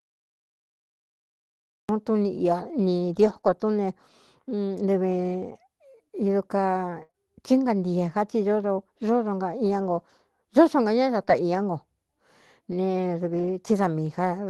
tún ni iꞌa ni dioko tún ne tɨvi idu ka chíngantie ja tsi zódo nga iñá no zóxo nga ñá data iñá ngo ne dɨvi tsí da miī ja